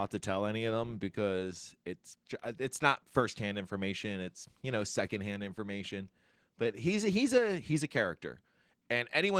to tell any of them because it's it's not firsthand information. It's you know secondhand information. But he's a, he's a he's a character, and anyone